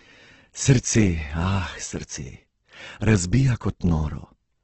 Srce, aaaah srce, razbija kot noro.